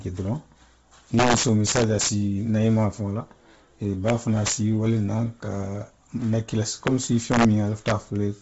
je doroŋ, niŋ ninsoo mu i se a je a si naa i maafaŋo la. Baa fanaŋ si i waliŋ naŋ ka naki i la komi siiseo miŋ lafita a fo la i ye